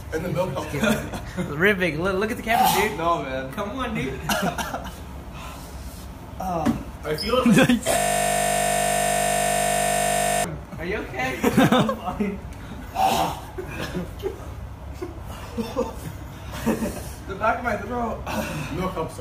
face. And the milk helps. Rivik, look, look at the camera, dude. No, man. Come on, dude. oh. I feel it. Like Bertram, are you okay? the back of my throat. Milk helps so